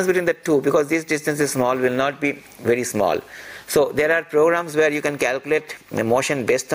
between the two because this distance is small will not be very small. So, there are programs where you can calculate motion based